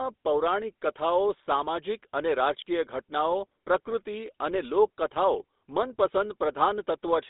પૌરાણિક કથાઓ, સામાજિક અને રાજકીય ઘટનાઓ, પ્રકૃતિ અને લોકકથાઓ મનપસંદ પ્રધાનતત્ત્વ